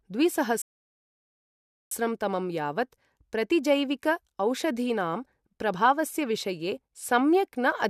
द्विसहस्रं तमं यावत् प्रतिजैविक औषधीनां प्रभावस्य विषये सम्यक् न